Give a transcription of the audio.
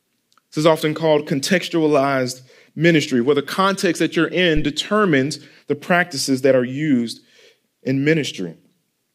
This is often called contextualized ministry, where the context that you're in determines the practices that are used in ministry.